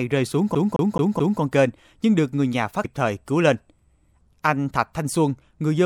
rơi xuống con kênh nhưng được người nhà phát kịp thời cứu lên. Anh Thạch Thanh Xuân, người